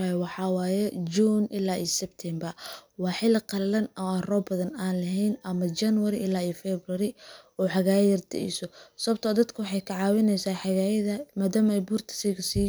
waxa waye June ilaa iyo September ,waa xilli qallalan aan roob badan aan laheyn ama January ilaa iyo February ay xagaaya ayar da'eyso .Sawabtoo ah dadka waxey ka cawineysaa xagayadaan madama ay buurta siiga-siiga